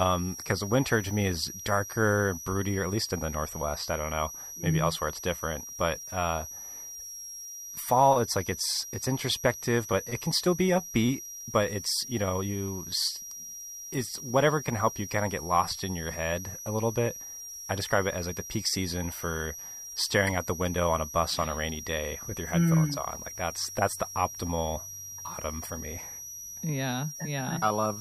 Because um, winter to me is darker, broodier, at least in the Northwest. I don't know. Maybe mm elsewhere it's different. But uh, fall, it's like it's it's introspective, but it can still be upbeat. But it's, you know, you. It's whatever can help you kind of get lost in your head a little bit. I describe it as like the peak season for staring out the window on a bus on a rainy day with your headphones mm. on. Like that's that's the optimal autumn for me. Yeah, yeah. I love